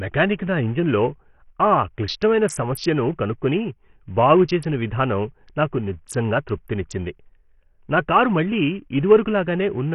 mechanic నా ఇంజిన్లో ఆ క్లిష్టమైన సమస్యను కనుక్కుని, బాగుచేసిన విధానం నాకు నిజంగా తృప్తినిచ్చింది, నా కారు మళ్లీ ఇదివరకు లాగానే